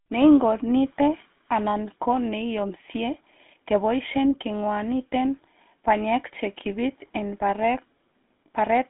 Neingonite anan ko neiyomsie keboishen kingwaniten banyek che kibit en baret